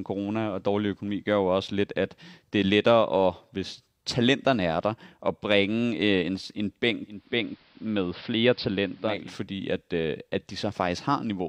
corona og dårlig økonomi gør jo også lidt, at det er lettere at, hvis talenterne er der, at bringe øh, en, en bænk med flere talenter end normalt, fordi at, øh, at de så faktisk har niveauet,